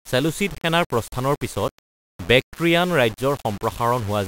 চেলুচিড সেনাৰ প্ৰস্থানৰ পিছত বেক্ট্ৰিয়ান ৰাজ্যৰ সম্প্ৰসাৰণ হোৱা